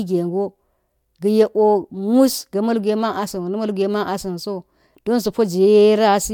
ego ga̱ yek o na̱ malgwe man asan wu, na mal gwe ma̱n asin sowu, dan sa̱ po jerasi,